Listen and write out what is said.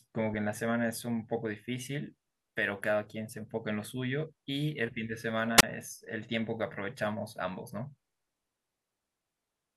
como que en la semana es un poco difícil, pero cada quien se enfoca en lo suyo y el fin de semana es el tiempo que aprovechamos ambos, ¿no?